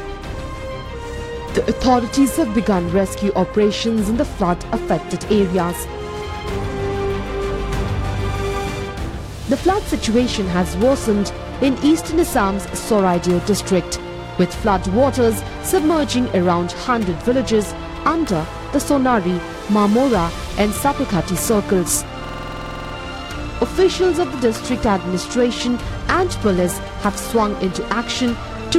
The authorities have begun rescue operations in the flood-affected areas. The flood situation has worsened in eastern Assam's Charaideo district, with flood waters submerging around 100 villages under the Sonari, Mahmora and Sapekhati circles. Officials of the district administration and police have swung into action to